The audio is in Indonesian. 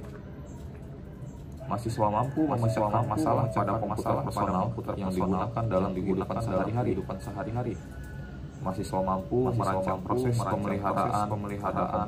Mahasiswa mampu memecahkan masalah pada komputer personal yang digunakan dalam kehidupan sehari-hari. Mahasiswa mampu merancang proses pemeliharaan